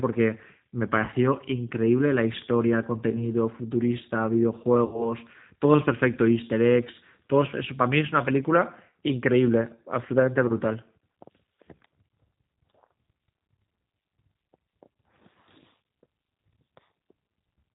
porque me pareció increíble la historia, el contenido futurista, videojuegos, todo es perfecto, easter eggs, todo es- eso. Para mí es una película increíble, absolutamente brutal.